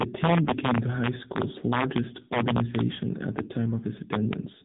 The team became the high school's largest organization at the time of his attendance.